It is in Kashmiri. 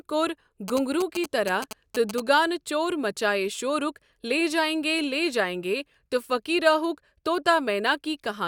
کوٚر ' گُھنٛگروٗ کی طَرح' تہٕ دُگانہٕ چور مَچایے شورُک 'لے جاینگے لے جاینگے' تہٕ فٔقیٖراہُک 'طوطا مینا کی